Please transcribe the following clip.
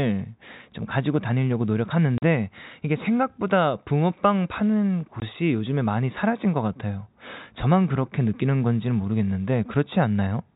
좀 가지고 다니려고 노력하는데 이게 생각보다 붕어빵 파는 곳이 요즘에 많이 사라진 것 같아요. 저만 그렇게 느끼는 건지는 모르겠는데 그렇지 않나요?